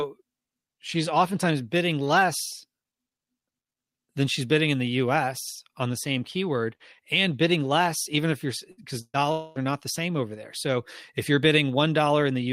she's oftentimes bidding less then she's bidding in the US on the same keyword and bidding less, even if you're because dollars are not the same over there. So if you're bidding $1 in the